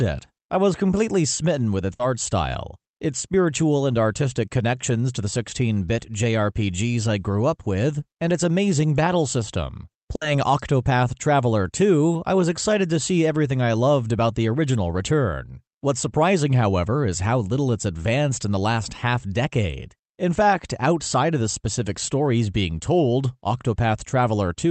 it. I was completely smitten with its art style, its spiritual and artistic connections to the 16 bit JRPGs I grew up with, and its amazing battle system. Playing Octopath Traveler 2, I was excited to see everything I loved about the original return. What's surprising, however, is how little it's advanced in the last half decade. In fact, outside of the specific stories being told, Octopath Traveler 2